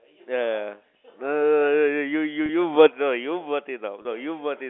ya no no no you you you no no you vote it out no you vote it